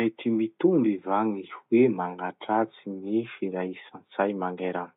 Mety mitomby va gny hoe magnatratsy gny firaisan-tsay mangeran-tany?